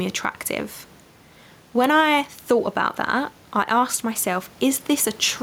me attractive? When I thought about that, I asked myself, is this a true